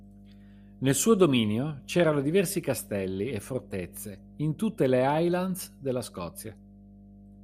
Nel suo dominio c'erano diversi castelli e fortezze in tutte le Highlands della Scozia.